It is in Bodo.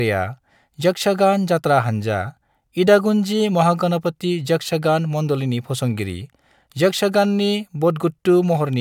यक्षगान जात्रा हान्जा, इडागुंजी महागणपति यक्षगान मंडलीनि फसंगिरि, यक्षगाननि बदगुट्टू महरनि